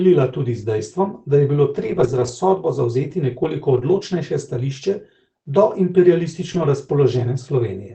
tudi z dejstvom, da je bilo treba z razsodbo zavzeti nekoliko odločnejše stališče do imperialistično razpoložene Slovenije.